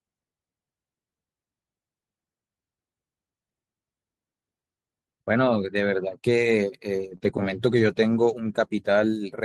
Bueno, de verdad que eh, te comento que yo tengo un capital